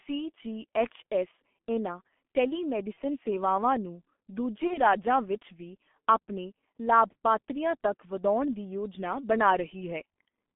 CGHS ਇਨ੍ਹਾਂ telemedicine ਸੇਵਾਵਾਂ ਨੂੰ ਦੂਜੇ ਰਾਜਾਂ ਵਿੱਚ ਵੀ ਆਪਣੇ ਲਾਭਪਾਤਰੀਆਂ ਤੱਕ ਵਧਾਉਣ ਦੀ ਯੋਜਨਾ ਬਣਾ ਰਹੀ ਹੈ।